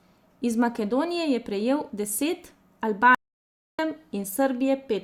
Iz Makedonije je prejel deset, Albanije sedem in Srbije pet